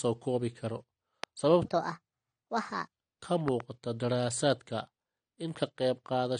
soo koobi karo sababtoo ah waxa ka muuqda daraasaadka in ka qayb